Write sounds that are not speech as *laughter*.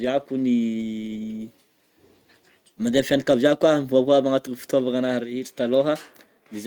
ny *hesitation* mandeha amin'ny fianakaviako aho mivoavoa magnatoro fitaovagnanahy rehetra talôha izy